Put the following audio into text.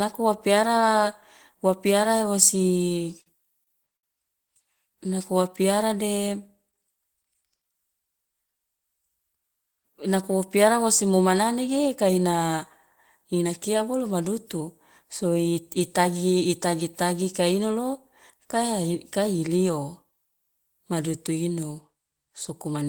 lako wa piara wa piara wosi nako wa piara de nako wo piara wo wasi momana manege ka ina ina kia bolo ma dutu, so i tagi i tagi tagi ika ino lo ka i ka i lio madutu ino, soko